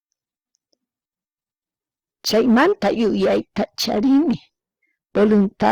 chaymanta yuyayta charini voluntadta